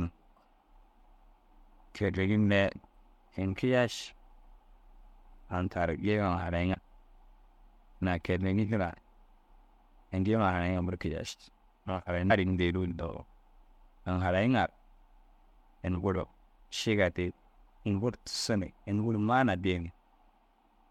nu. Kêregi mire ini kiyai ši aŋ tar gêema harayiŋa. Ini a « kêregi » indigaa ini geema harayiŋaa buru kiyai ši. Aŋ harayinnaa ru ini bêruu hinnoo aŋ harayiŋa ru ini buru šiga dii. Ini buru tussu ni ini buru maana dii ni.